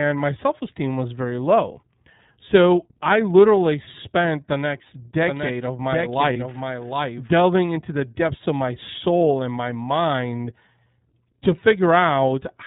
my self esteem was very low. So I literally spent the next decade of my life delving into the depths of my soul and my mind to figure out